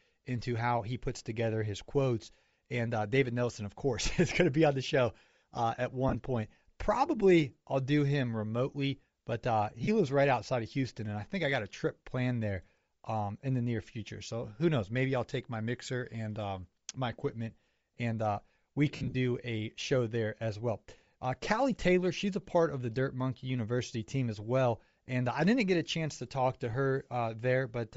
into how he puts together his quotes. And uh, David Nelson, of course, is going to be on the show uh, at one point. Probably I'll do him remotely, but uh, he lives right outside of Houston, and I think I got a trip planned there um, in the near future. So who knows? Maybe I'll take my mixer and um, my equipment, and uh, we can do a show there as well. Uh, Callie Taylor, she's a part of the Dirt Monkey University team as well. And I didn't get a chance to talk to her uh, there, but